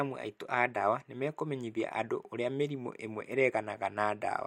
aitũ a dawa nĩ mekũmenyithia andũ ũrĩa mĩrimũ ĩmwe ĩregana na dawa.